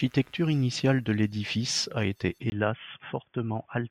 L'architecture initiale de l'édifice a été hélas fortement altérée